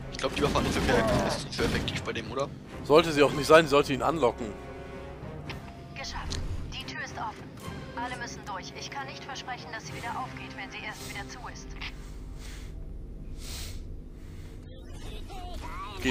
Ich glaube, die Waffe ist nicht so effektiv bei dem, oder? Sollte sie auch nicht sein, sie sollte ihn anlocken. Alle müssen durch. Ich kann nicht versprechen, dass sie wieder aufgeht, wenn sie erst wieder zu ist. Geht